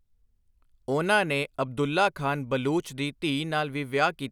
ਉਨ੍ਹਾਂ ਨੇ ਅਬਦੁੱਲਾ ਖਾਨ ਬਲੂਚ ਦੀ ਧੀ ਨਾਲ ਵੀ ਵਿਆਹ